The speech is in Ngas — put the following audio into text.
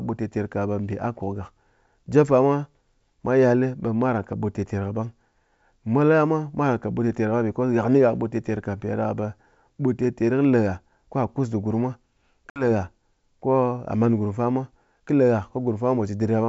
ɓut terter ka ɓe mbi akuk gak, jep fa mwa yal ɓe mwa ran kat ɓut terter ka ɓang mol gha mwa, mwa ran kat ɓut terter ka ɓang because gha kɨni gha kɨ ɓut terter ka mpiɗáɗaka ɓe ɓut terter le gha ko gha kus dɨ gurm mwa, kɨ gha ko a man gurm fa mwa, kɨ le gha ko gurm fa mwa, mwá ji dɨr gha